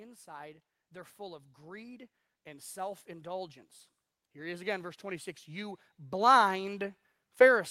inside they're full of greed and self indulgence. Here he is again, verse 26 You blind Pharisee.